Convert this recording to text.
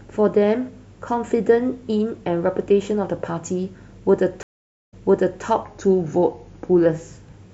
for them confidence in and reputation of the party were the top two vote pullers